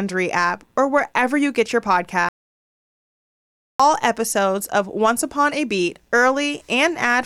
Wondery app or wherever you get your podcast. all episodes of Once Upon a Beat early and ad